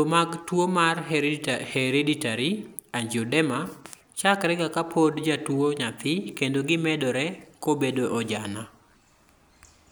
mag tuwo mar hereditary angioedema chakrega kapod jatuwo nyathii kendo gimedore kobedo ojana